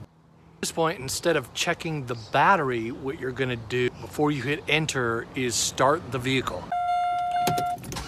this point, instead of checking the battery, what you're gonna do before you hit enter is start the vehicle.